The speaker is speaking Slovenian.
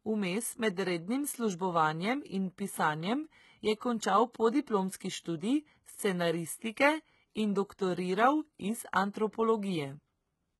Vmes, med rednim službovanjem in pisanjem, je končal podiplomski študij scenaristike in doktoriral iz antropologije.